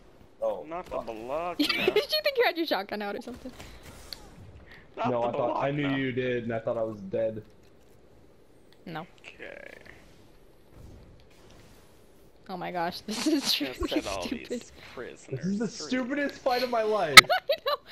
Oh, not the Blagna. did you think you had your shotgun out or something? Not no, I thought I knew you did, and I thought I was dead. No. Okay. Oh my gosh, this is really stupid. This is the stupidest fight of my life. I know.